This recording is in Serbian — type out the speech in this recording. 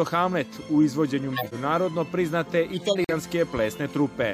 Hamlet u izvođenju međunarodno priznate italijanske plesne trupe.